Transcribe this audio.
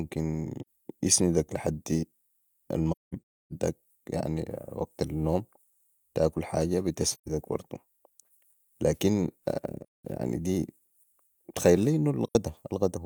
ممكن يسندك لحدي المغرب بعداك وكت النوم تاكل حاجه بتسندك برضو لكن يعني دي اتخيل لي انو الغدا